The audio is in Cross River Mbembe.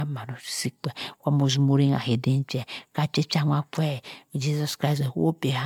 maan osi feh kwa moh zino rangha keh dern che kah che kwa nwa kwe jesus christ ho paay